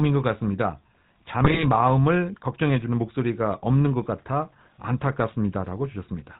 것 같습니다. 자매의 마음을 걱정해주는 목소리가 없는 것 같아 안타깝습니다라고 주셨습니다.